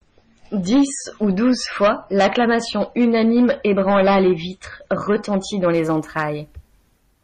Dix ou douze fois, l'acclamation unanime ébranla les vitres, retentit dans les entrailles.